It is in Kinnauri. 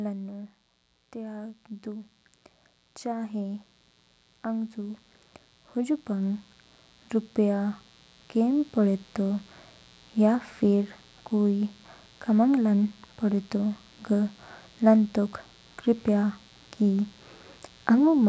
लानो तैयार दू, चाहे आगजू हजू पंग रुपया केम पड़ेतो या फिर कोई कामंग लानो पड़ेतो ग लानोक। कृपया कि आगजू